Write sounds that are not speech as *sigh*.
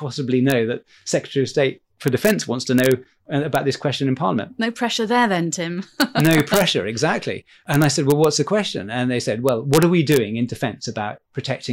possibly know that Secretary of State for Defence wants to know uh, about this question in Parliament. No pressure there, then, Tim. *laughs* no pressure, exactly. And I said, Well, what's the question? And they said, Well, what are we doing in Defence about protecting